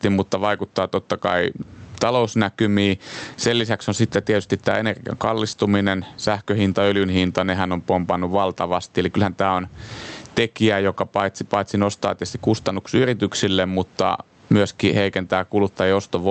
mutta vaikuttaa totta kai talousnäkymiä. Sen lisäksi on sitten tietysti tämä energian kallistuminen, sähköhinta, öljyn hinta, nehän on pompannut valtavasti. Eli kyllähän tämä on tekijä, joka paitsi, paitsi nostaa tietysti kustannuksia yrityksille, mutta myöskin heikentää kuluttajien